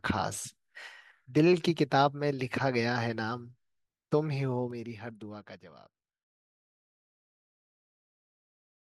खास दिल की किताब में लिखा गया है नाम तुम ही हो मेरी हर दुआ का जवाब